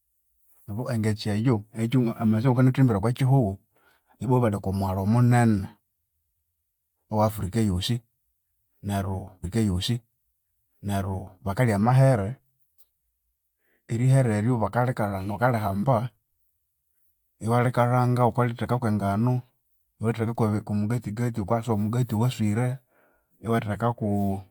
Obu engetse eyu eyithu amaghetse ngokwanathimbire okwakyihughu, ibo bali okwamwalhu omunene owe Africa eyosi. Neryu bakalya amahere, erihere eryu bakarilikara bakarihamba ibarikalhanga wukaritheka kwenganu, ibaritheka kwomugati gati bakathekaku omugati waswire, iwathekaku